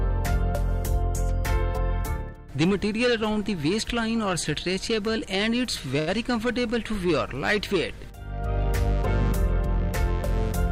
The material around the waistline are stretchable and it's very comfortable to wear, lightweight.